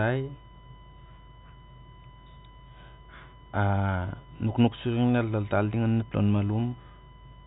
a nuknuk suring al taltal ting onep